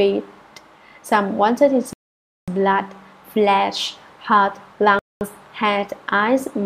feet. Some wanted his blood, flesh, heart, lungs, head, eyes,